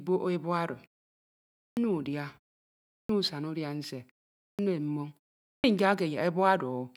bok ebua oro nno e udia nno e usan udia nsie nno e mmoñ mminyakke yak ebua oro